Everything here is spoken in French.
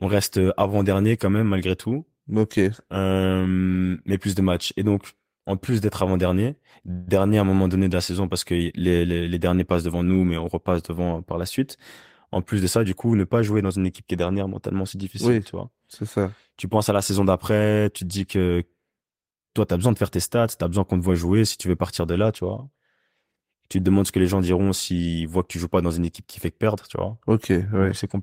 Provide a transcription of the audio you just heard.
On reste avant dernier quand même malgré tout. Ok. mais plus de matchs. Et donc, en plus d'être avant-dernier, dernier à un moment donné de la saison parce que les, les, derniers passent devant nous, mais on repasse devant euh, par la suite. En plus de ça, du coup, ne pas jouer dans une équipe qui est dernière mentalement, c'est difficile, tu vois. C'est ça. Tu penses à la saison d'après, tu te dis que toi, tu as besoin de faire tes stats, tu as besoin qu'on te voit jouer si tu veux partir de là, tu vois. Tu te demandes ce que les gens diront s'ils voient que tu joues pas dans une équipe qui fait que perdre, tu vois. Ok, ouais. C'est